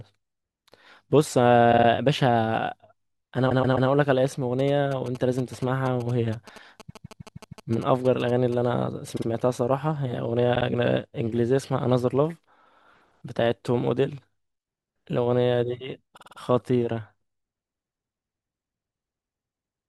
بص آه، يا باشا انا اقول لك على اسم اغنيه وانت لازم تسمعها وهي من افجر الاغاني اللي انا سمعتها صراحه هي اغنيه أجن- انجليزيه اسمها Another Love بتاعت توم اوديل الاغنيه دي خطيره